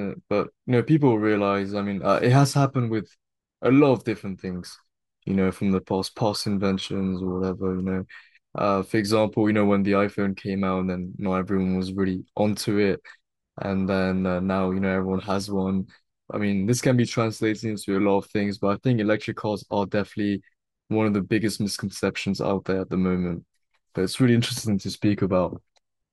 it? But you know, people realize, I mean, uh, it has happened with a lot of different things, you know, from the past, past inventions or whatever, you know. Uh, for example, you know, when the iPhone came out and then not everyone was really onto it. and then uh, now you know everyone has one. I mean, this can be translated into a lot of things, but I think electric cars are definitely one of the biggest misconceptions out there at the moment. But it's really interesting to speak about.